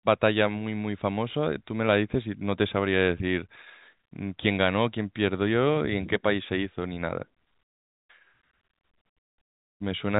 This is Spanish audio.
batalla muy, muy famosa, eh, tú me la dices y no te sabría decir mm, quién ganó, quién perdió y en qué país se hizo ni nada. Me suena